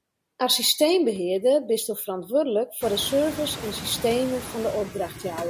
As systeembehearder bisto ferantwurdlik foar de servers en systemen fan de opdrachtjouwer.